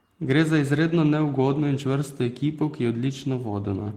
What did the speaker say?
Gre za izredno neugodno in čvrsto ekipo, ki je odlično vodena.